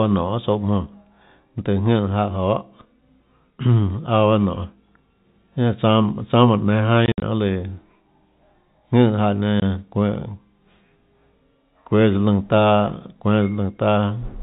baâ nonê guiohà tsouã monè mønâ tøhê jùnã jáhã jonê aâ bahâ nonê ñanâ tsánâ tsánâ jmánå jainã nionê lùã jùnã jáhã nénâ çuéhã çuénâ tsøã lùnã taâ